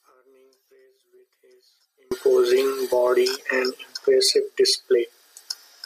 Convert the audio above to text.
Earning praise with his imposing body and impressive displays.